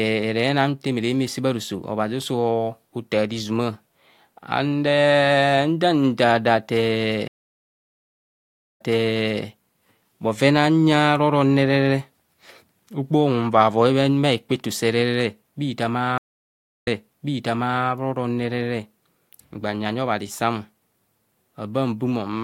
eranang makubhe sabharoso, obhazi oso taa do izuma. Ned ja ntaa that ee bhove ajen roro re re re ugbu vavoi bhahekpa eto see re re re, bhitaama rorong re re re ngba nyinyi obhazi sam o. Ababum ọ, mma